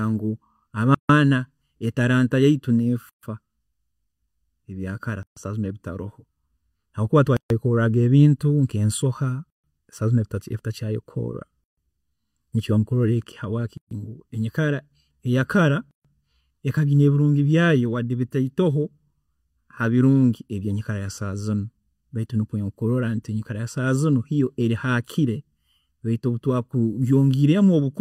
ngu abaana entaraanta yaitu neefwa, eby'akara saaha zinu ebitaroho habwokuba twayekoorraga ebintu nka ensoha saaha zinu ebitutakyaayekoorra nikyo nkurora eki habwaaki enyikara eyakara ekaba eyine ebilungi byaayo wadde bitaitoho habirungi ebya saaha zinu baitu nikwe nkurola nti enyikara ya saaha zinu iyo eri hakire baitu obu twakugyongiiremu obukugu